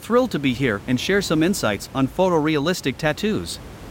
thrilled to be here and share some insights on photorealistic tattoos.